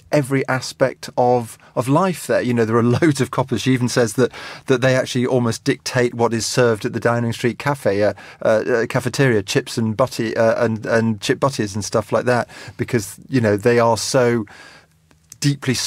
every aspect of, of life there. You know, there are loads of coppers. She even says that, that they actually almost dictate what is served at the Downing Street cafe, uh, uh, uh cafeteria, chips and butty, uh, and, and chip butties and stuff like that, because, you know, they are so deeply